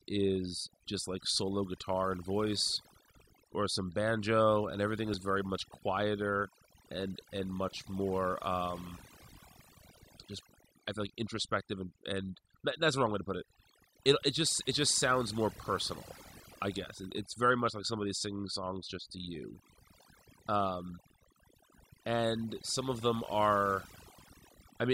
is just like solo guitar and voice or some banjo and everything is very much quieter and and much more um just I feel like introspective and and that's the wrong way to put it. It it just it just sounds more personal, I guess. It, it's very much like somebody singing songs just to you. Um and some of them are I